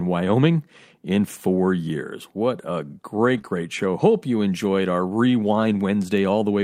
in Wyoming in four years. What a great, great show. Hope you enjoyed our Rewind Wednesday all the way